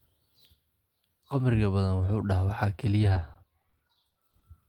Khamriga badan wuxuu dhaawacaa kelyaha.